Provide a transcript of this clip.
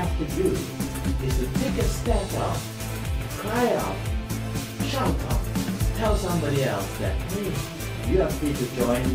to do is to take a step up, cry out, shout out, tell somebody else that, hey, you are free to join